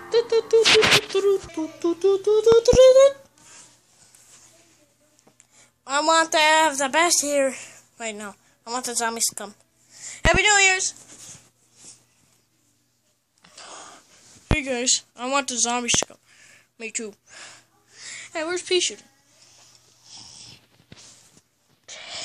I want to have the best here. right now. I want the zombies to come. Happy New Year's! Hey guys, I want the zombies to come. Me too. Hey, where's pea shooter?